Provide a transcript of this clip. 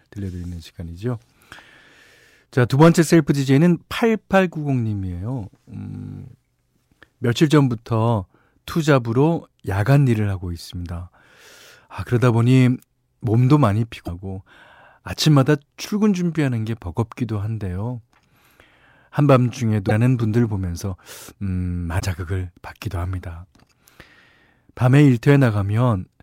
들려드리는 시간이죠. 자, 두 번째 셀프 DJ는 8890님이에요. 음, 며칠 전부터 투잡으로 야간 일을 하고 있습니다. 아, 그러다 보니 몸도 많이 피곤하고 아침마다 출근 준비하는 게 버겁기도 한데요. 한밤중에도 일하는 분들 보면서 음, 많은 자극을 받기도 합니다. 밤에 일터에 나가면